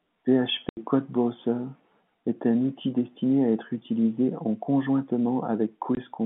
PHP_CodeBrowser est un outil destiné, à être utilisé en conjointement avec CruiseControl